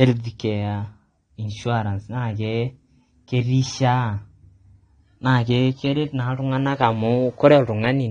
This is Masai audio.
healthcare insurance na ke ketii SHA na keret naa iltunganak amu ore oltungani